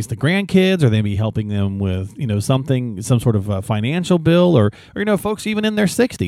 the grandkids or they may be helping them with, you know, something, some sort of financial bill or, or, you know, folks even in their 60s.